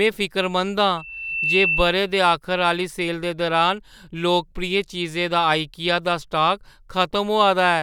में फिकरमंद आं जे बʼरे दे आखर आह्‌ली सेल दे दुरान लोकप्रिय चीजें दा आईकिया दा स्टाक खतम होआ दा